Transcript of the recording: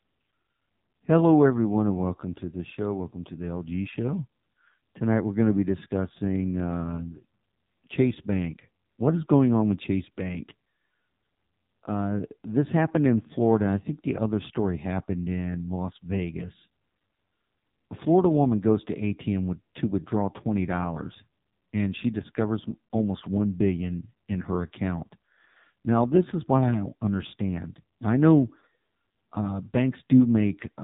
Hello, everyone, and welcome to the show. Welcome to the LG show. Tonight, we're going to be discussing uh, Chase Bank. What is going on with Chase Bank? Uh, this happened in Florida. I think the other story happened in Las Vegas. A Florida woman goes to ATM with, to withdraw twenty dollars, and she discovers almost one billion in her account. Now, this is what I don't understand. Now, I know uh, banks do make